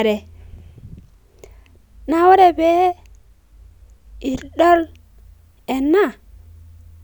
na ore peeidol ena